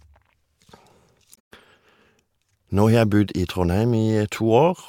Nå har jeg bodd i Trondheim i to år.